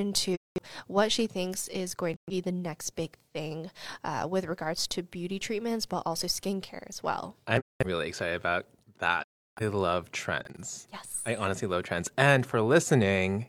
to what she thinks is going to be the next big thing uh, with regards to beauty treatments, but also skincare as well. I'm really excited about that. I love trends. Yes. I honestly love trends. And for listening,